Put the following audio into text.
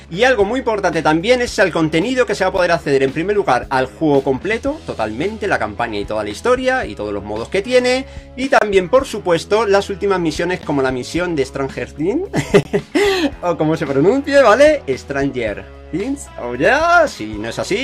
y algo muy importante también es el contenido que se va a poder acceder en primer lugar al juego completo, totalmente, la campaña y toda la historia, y todos los modos que tiene, y también por supuesto las últimas misiones como la misión de Stranger Things, o como se pronuncie, ¿vale? Stranger Things, o ya, si no es así,